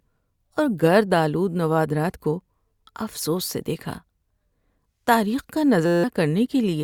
اور گرد آلود نوادرات کو افسوس سے دیکھا۔ تاریخ کا نظارہ کرنے کے لیے